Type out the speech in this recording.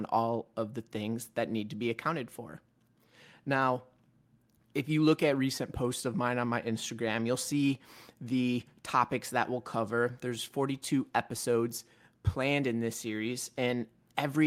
all of the things that need to be accounted for. Now, if you look at recent posts of mine on my Instagram, you'll see the topics that we'll cover. There's 42 episodes planned in this series, and every